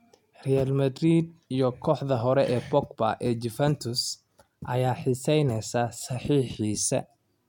Real Madrid iyo kooxdii hore ee Pogba ee Juventus ayaa xiiseynaya saxiixiisa.